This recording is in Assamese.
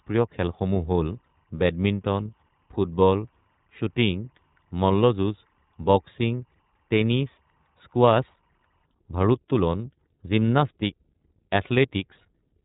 জনপ্ৰিয় খেলসমূহ হ’ল বেডমিণ্টন, ফুটবল, শ্বুটিং, মল্লযুঁজ, বক্সিং, টেনিছ, স্কোয়াছ, ভাৰোত্তোলন, জিমনাষ্টিক, এথলেটিকছ,